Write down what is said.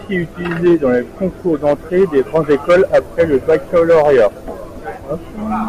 utilisé dans les concours d'entrée des grandes écoles après le baccalauréat.